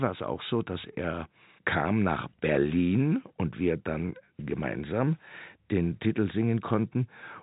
war es auch so, dass er kam nach Berlin und wir dann gemeinsam den Titel singen konnten.